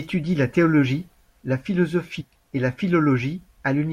étudie la théologie, la philosophie et la philologie à